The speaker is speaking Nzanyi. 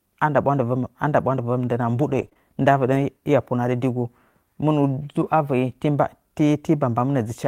a nda bwandɨvə mɨndəna mbuɗə ndavɨɗən hiya punadɨ digu. Mɨnu du a vəi tii mba mba mɨnə dzɨchi